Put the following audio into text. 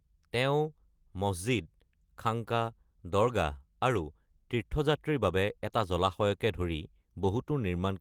তেওঁ মছজিদ, খাংকা, দৰগাহ আৰু তীৰ্থযাত্ৰীৰ বাবে এটা জলাশয়কে ধৰি বহুতো নিৰ্মাণ